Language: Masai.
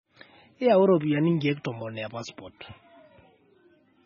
yauu ropiyani nkiek tomon e passport